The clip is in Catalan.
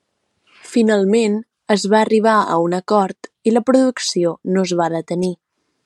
Finalment es va arribar a un acord i la producció no es va detenir.